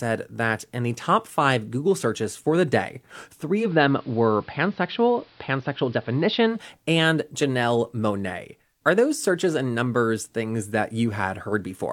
said that in the top five Google searches for the day, three of them were pansexual, pansexual definition, and Janelle Monáe. Are those searches and numbers things that you had heard before?